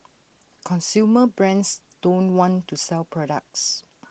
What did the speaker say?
consumer brands don't want to sell products